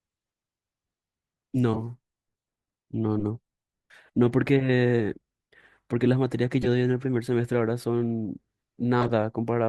No, no, no. No porque, porque las materias que yo doy en el primer semestre ahora son nada comparado